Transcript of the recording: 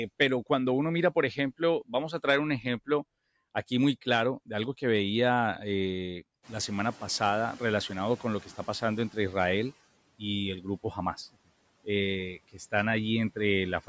pero cuando uno mira, por ejemplo, vamos a traer un ejemplo aquí muy claro de algo que veía la semana pasada relacionado con lo que está pasando entre Israel y el grupo Hamas, que están allí entre la